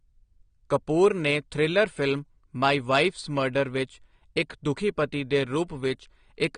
ਕਪੂਰ ਨੇ thriller film 'my wife's murder 'ਵਿੱਚ ਇੱਕ ਦੁੱਖੀ ਪਤੀ ਦੇ ਰੂਪ ਵਿੱਚ ਇੱਕ